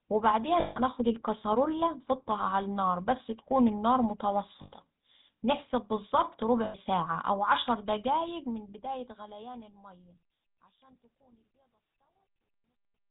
وبعدين هناخد الكسرولة نحطها على النار بس تكون النار متوسطة. نحسب بالظبط ربع ساعة أو عشر دقايق من بداية غليان الميا عشان تكون البيضة استوت ونطفي